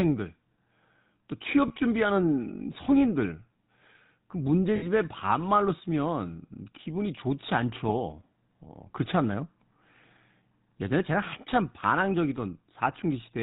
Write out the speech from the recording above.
또 취업 준비하는 성인들 그 문제집에 반말로 쓰면 기분이 좋지 않죠. 어, 그렇지 않나요? 예전에 제가 한참 반항적이던 사춘기